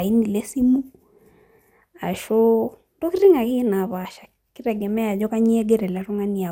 olaini lesimu ashu intokiting akeyie napaasha kitegemea ajo kanyio egira ele tung'ani